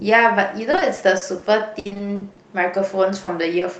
ya but you know it's the super thin microphones from the